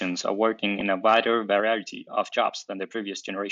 are working in a wider variety of jobs than the previous generation.